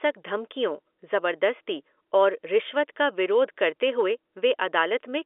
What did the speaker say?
धमकियों, ज़बरदस्ती और रिश्वत का विरोध करते हुए वे अदालत में